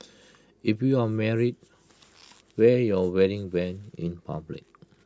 if you're married wear your wedding Band in public